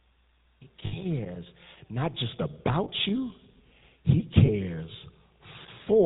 cares not just about you, he cares for